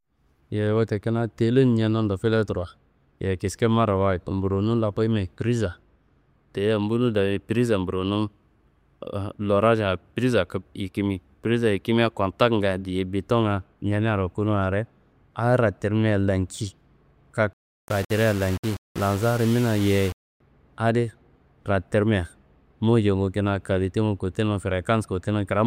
Yeyi wote kuna tele ñenenundo filetruwa yeyi kiske marawayid. Mburonun loku yimia priza teleya mbunun dayi prisa mburonun loranša priza kub yikimi, priza yikimia kontaknga diye bitonga ñeneyaro kunun are, adi rattirmia lanci. Kak raciria lanci. Lansa rimina yeyi, adi rattirmia mojongu kina kalitengu kotenumma frekans kotenum kramma